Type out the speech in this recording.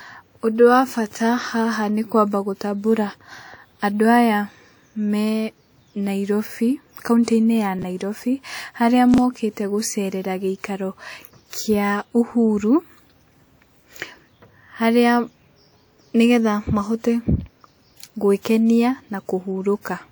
Ũndũ wa bata haha nĩ kwamba gũtambũra andũ aya me Nairobi, kauntĩ-inĩ ya Nairobi harĩa mokĩte gũcerera gĩikaro kĩa Uhuru, harĩa, nĩgetha mahote gwĩkenia na kũhurũka.